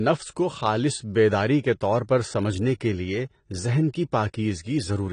نفس کو خالص بیداری کے طور پر سمجھنے کے لیے ذہن کی پاکیزگی ضروری